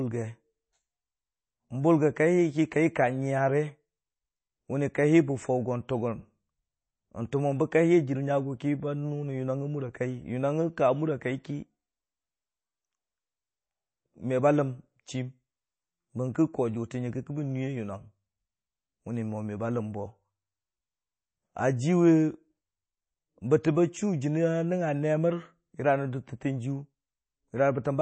bulgi, n'bulgə kai ki kai ka nyəre məni kaiye bə fəu go tungən n'tumən bə kaiye ə jirmən nyəgu ki bə nu nən yunəng ə muri kaiye, yunəng ka məuriyə kaiye ki me bə ləm chiim bərki ko jute nyəngka ki bən nuiye yunəng məni me bə ləm bo ə jiwi bətəbi ə chuu jiinii ə jiyu ə nəngngə nemər yərə rə dutəttəng jiju yərə rə bətəm